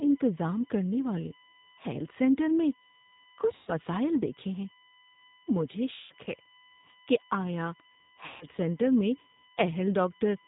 انتظام کرنے والے ہیلتھ سینٹر میں کچھ مسائل دیکھے ہیں۔ مجھے شک ہے کہ آیا ہیلتھ سینٹر میں اہل ڈاکٹر